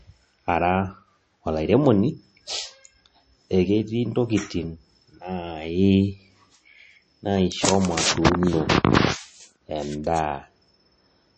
ara olairemoni eketii intokitin naisho matuuno endaa